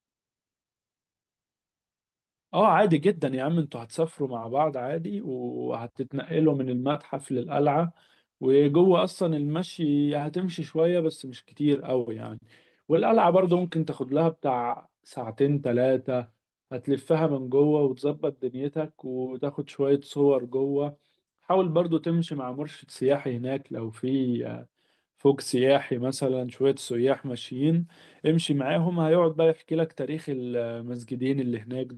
اه عادي جدا يا عم انتوا هتسافروا مع بعض عادي وهتتنقلوا من المتحف للقلعة وجوه أصلا المشي هتمشي شوية بس مش كتير أوي يعني والقلعة برضه ممكن تاخد لها بتاع ساعتين تلاتة هتلفها من جوه وتظبط دنيتك وتاخد شوية صور جوه حاول برضه تمشي مع مرشد سياحي هناك لو في آه، فوق سياحي مثلا شوية سياح ماشيين امشي معاهم هيقعد بقى يحكي لك تاريخ المسجدين اللي هناك